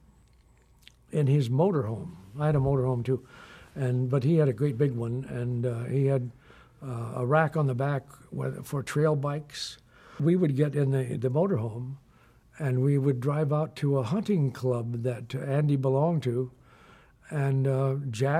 in his motorhome. I had a motorhome too and but he had a great big one, and uh, he had uh, a rack on the back for trail bikes. We would get in the the motorhome, and we would drive out to a hunting club that Andy belonged to, and uh, Jack